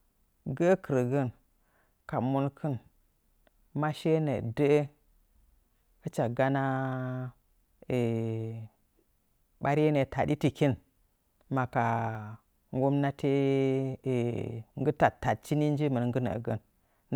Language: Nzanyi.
goa kɨrogan na monkɨn ma shiye noo da'a hɨcha gana ɓariye nəə də'ə hicha gana ɓariye nə'ə taɗitɨjub bda na ja mgesutatuib na ja bgginbata bggɨ taɗtaɗchi njiməm nggɨ nəəgən